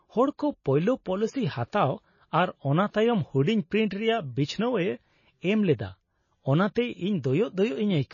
ᱦᱚᱲ ᱠᱚ ᱯᱳᱭᱞᱳ ᱯᱚᱞᱤᱥᱤ ᱦᱟᱛᱟᱣ ᱟᱨ ᱚᱱᱟ ᱛᱟᱭᱚᱢ ᱦᱩᱰᱤᱧ ᱯᱨᱤᱱᱴ ᱨᱮᱭᱟᱜ ᱵᱤᱪᱷᱱᱟᱹᱣ ᱮ ᱮᱢ ᱞᱮᱫᱟ, ᱚᱱᱟᱛᱮ ᱤᱧ ᱫᱚᱭᱚᱜ ᱫᱚᱭᱚᱜ ᱤᱧ ᱟᱹᱭᱠᱟᱹᱣ